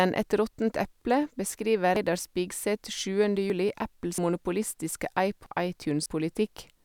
"Et råttent eple" beskriver Reidar Spigseth 7. juli Apples monopolistiske iPod- og iTunes-politikk.